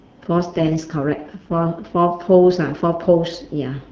four stands correct four four poles ah four poles ya